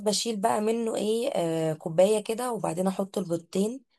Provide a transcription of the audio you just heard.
بشيل بقى منه ايه آه كوبايه كده وبعدين احط البيضتين